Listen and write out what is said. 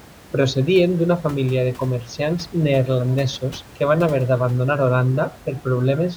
Procedien d'una família de comerciants neerlandesos que van haver d'abandonar Holanda per problemes